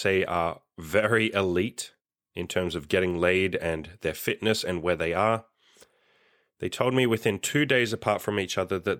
say are very elite in terms of getting laid and their fitness and where they are. They told me within two days apart from each other that